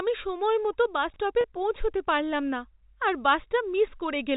আমি সময়মতো বাসস্টপে পৌঁছাতে পারলাম না আর বাসটা মিস করে